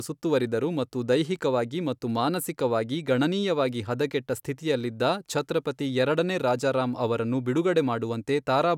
ಸುತ್ತುವರಿದರು ಮತ್ತು ದೈಹಿಕವಾಗಿ ಮತ್ತು ಮಾನಸಿಕವಾಗಿ ಗಣನೀಯವಾಗಿ ಹದಗೆಟ್ಟ ಸ್ಥಿತಿಯಲ್ಲಿದ್ದ ಛತ್ರಪತಿ ಎರಡನೇ ರಾಜಾರಾಮ್ ಅವರನ್ನು ಬಿಡುಗಡೆ ಮಾಡುವಂತೆ